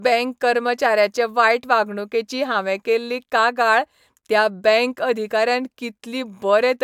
bank कर्मचाऱ्याचे वायट वागणुकेची हांवें केल्ली कागाळ त्या बँक अधिकाऱ्यान कितली बरे